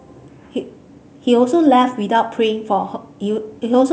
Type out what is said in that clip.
he he also left without playing for her you he also